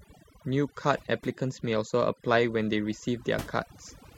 new card applicants may also apply when they receive their cards